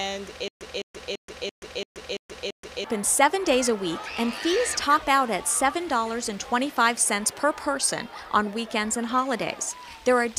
and it's open seven days a week, and fees top out at $7.25 per person on weekends and holidays. There are